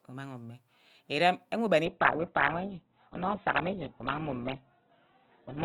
umang umeh, irem uben ikpai, ukpa mme enye, onor usagha mme enye umang umeh, ugumu